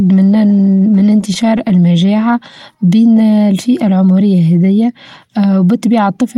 منا من إنتشار المچاعة بين الفئة العمرية هذيا، اه وبالطبيعة الطفل